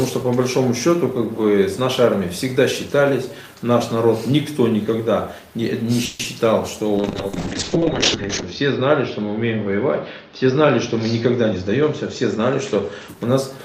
что, по большому счету, как бы с нашей армией всегда считались, наш народ никто никогда не, не считал, что он там беспомощный, еще все знали, что мы умеем воевать, все знали, что мы никогда не сдаемся, все знали, что у нас